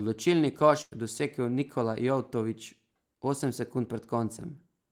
Odločilni koš je dosegel Nikola Jevtović osem sekund pred koncem.